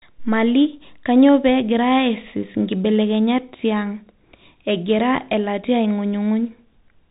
Mali:Kanyio pee egirae aisis nkibekelenyat tiang, Egira elatia aingunyunguny.